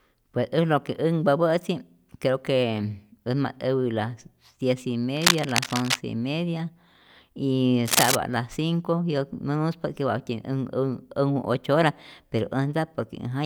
Pue äj lo que änpapä'tzi' creo que äj ma't äwi las diez y media las once y media y sa'pa't las cinco, y ät ät muspa't wa'tyä änh änhu ocho hora pero äj nta por que äj jaya